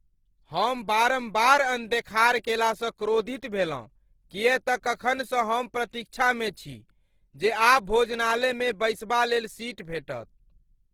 हम बारम्बार अनदेखार केला सँ क्रोधित भेलहुं किये त कखनसँ एहि प्रतीक्षामे छी जे आब भोजनालय मे बैसबालेल सीट भेटत।